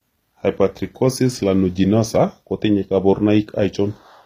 Hypertrichosis lanuginosa kotinye kaborunoik achon?